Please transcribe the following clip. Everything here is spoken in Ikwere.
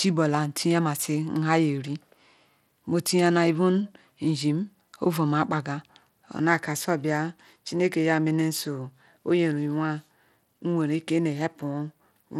chibula ntia masi nhe ayi-Jo- ori nmetiyama even njim ovu omah kpaga onaka su obia chineke yah su omenem oyere wah nwere ke neh heepu